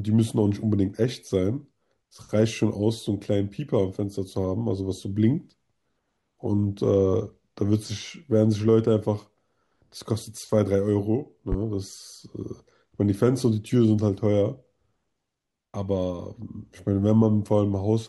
die müssen auch nicht unbedingt echt sein. Es reicht schon aus, so einen kleinen Pieper am Fenster zu haben, also was so blinkt. Und äh, da wird sich, werden sich Leute einfach, das kostet 2 3 Euro. Ne? Das, äh, ich meine, die Fenster und die Türen sind halt teuer. Aber ähm, ich meine, wenn man vor allem ein Haus